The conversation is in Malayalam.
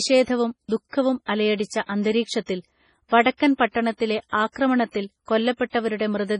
പ്രതിഷേധവും ദുഃഖവും അലയടിച്ച അന്തരീക്ഷത്തിൽ വടക്കൻ പട്ടണത്തിലെ ആക്രമണത്തിൽ കൊല്ലപ്പെട്ടവരുടെ